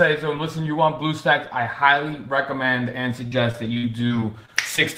say to him, listen, you want BlueStacks? I highly recommend and suggest that you do 16